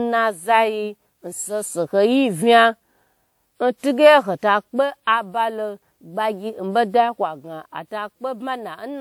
nazayi nsoho son yi una mtige ho to kpe gbagyi nbod yi kwa ga atakpe bma na nna